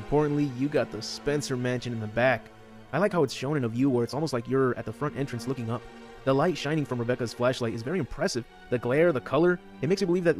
importantly, you got the Spencer Mansion in the back. I like how it's shown in a view where it's almost like you're at the front entrance looking up. The light shining from Rebecca's flashlight is very impressive. The glare, the color, it makes you believe that